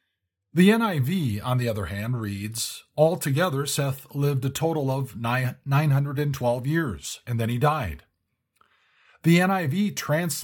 The NIV, on the other hand, reads Altogether, Seth lived a total of 912 years, and then he died. The NIV translates